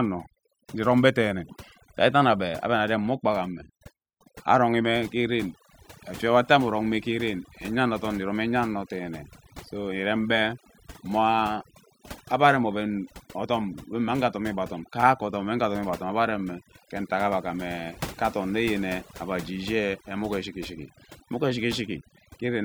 ano nni rombe deene edaidena ebe ebe anrem mma ukpa ghama arongme gee rem efia we ado ate ammang me gee ren enya adon ari rom ebe deene so irem gbe amaa adom ama we uga domibe adom ebe remme ka utak ebe agham ke adon mme yene ebe age ishie enuk ee shigi shigi, enuk shigi ke rem